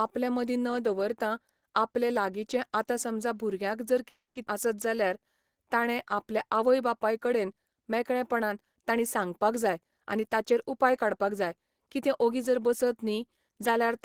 आपल्या मदीं न दवरता आपले लागीचे आतां समजा भुरग्याक जर कितें आसत जाल्यार ताणें आपल्या आवय बापाय कडेन मेकळेपणान ताणी सांगपाक जाय आनी ताचेर उपाय काडपाक जाय कितें ओगी जर बसत न्ही जाल्यार